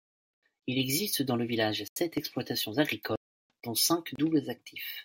Il existe dans le village sept exploitations agricoles dont cinq doubles actifs.